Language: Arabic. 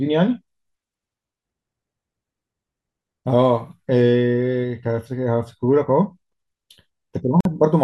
يعني اه إيه هفتكره لك اهو ده كان واحد برضه